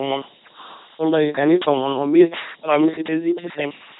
tomon oldakikani tomon o miet aramisi te citizen